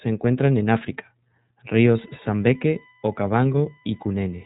encuentran en África: ríos Zambeze, Okavango y Cunene.